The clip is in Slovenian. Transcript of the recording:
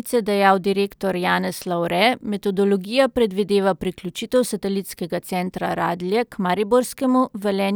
dejal direktor Janez Lavre, metodologija predvideva priključitev satelitskega centra Radlje k mariborskemu, Velenje